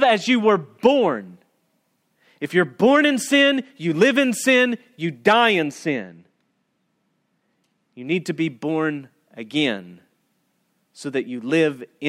as you were born. If you're born in sin, you live in sin, you die in sin. You need to be born again so that you live